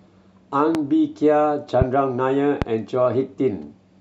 Ng Bee Kia Chandran Nair and Chao Hick Tin